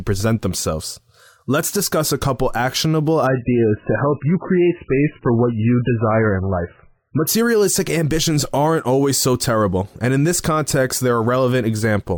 present themselves? Let's discuss a couple actionable ideas to help you create space for what you desire in life. Materialistic ambitions aren't always so terrible, and in this context, they're a relevant example.